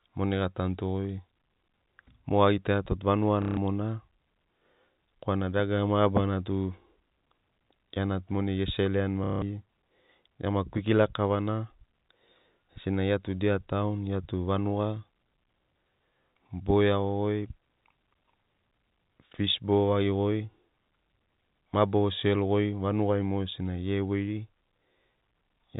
monai ga tanuto goi. Moga a gitaiato tu vanuga namona korana dagara mabarana tu gia na tu monai ge seroni gia maki kwikila kavana sena gia tu dia taun gia tu vanuga. Boro iago goi fish boro vagi goi ma boro sero goi vanugai mogesina ge voiri